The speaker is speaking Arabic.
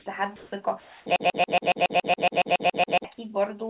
لحد الثقة لان اكيد برضو